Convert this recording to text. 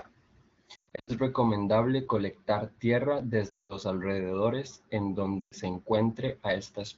Es recomendable colectar tierra desde los alrededores en donde se encuentre a esta